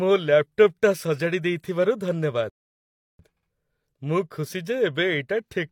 ମୋ' ଲ୍ୟାପ୍‌ଟପ୍‌ଟା ସଜାଡ଼ି ଦେଇଥିବାରୁ ଧନ୍ୟବାଦ । ମୁଁ ଖୁସି ଯେ ଏବେ ଏଇଟା